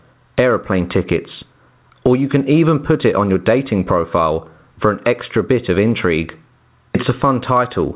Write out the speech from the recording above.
aeroplane tickets, or you can even put it on your dating profile for an extra bit of intrigue. It's a fun title,